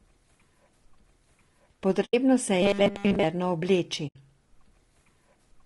Potrebno se je le primerno obleči.